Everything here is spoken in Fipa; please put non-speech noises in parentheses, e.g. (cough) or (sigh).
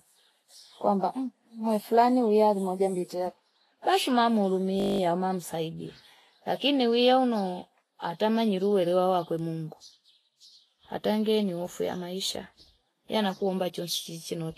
kwamba (noise) mmm mwe fulani uyali moja mbili tatu basi namomuhurumia mamsaidie lakini wiyeuno atamanyi ni uelewa wake Mungu atangeni hofu ya maisha yanakuomba chochi